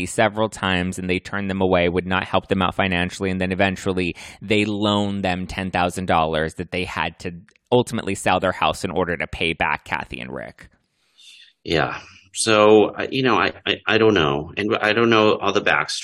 several times, and they turned them away. Would not help them out financially, and then eventually they loaned them ten thousand dollars that they had to ultimately sell their house in order to pay back Kathy and Rick. Yeah. So you know, I, I, I don't know, and I don't know all the